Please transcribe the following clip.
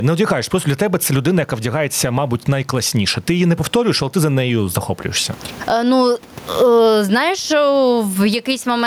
не одягаєш. Просто для тебе це людина, яка вдягається, мабуть, найкласніше. Ти її не повторюєш, але ти за нею захоплюєшся. Е, ну, Е, знаєш, в якийсь момент